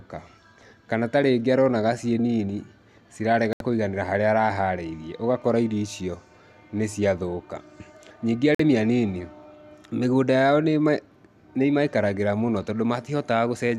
kana tarĩngĩ aronaga ciĩ nini cirarega kũiganĩra harĩa araharĩirie ũgakora irio icio nĩciathũka. Ningĩ arĩmi anini mĩgũnda yao nĩma nĩmaikaragĩra mũno tondũ matihotaga gũcenjania